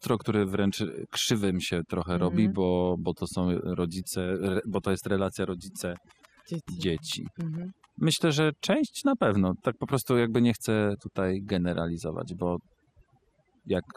które wręcz krzywym się trochę mm -hmm. robi, bo, bo to są rodzice, bo to jest relacja rodzice dzieci. dzieci. Mhm. Myślę, że część na pewno. Tak po prostu jakby nie chcę tutaj generalizować, bo jak